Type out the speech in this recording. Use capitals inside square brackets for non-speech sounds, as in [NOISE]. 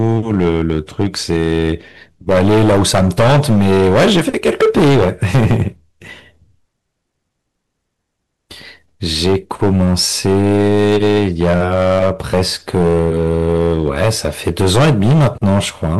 Le, le truc, c'est d'aller là où ça me tente. Mais ouais, j'ai fait quelques pays, ouais. [LAUGHS] J'ai commencé il y a presque, euh, ouais, ça fait deux ans et demi maintenant, je crois. hein.